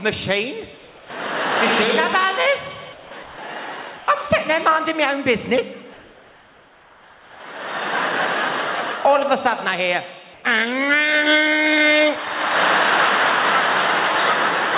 machine. Did you know about this? I'm sitting there minding my own business. All of a sudden I hear...